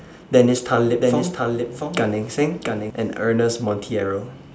Dennis Tan Lip Fong Gan Eng Seng and Ernest Monteiro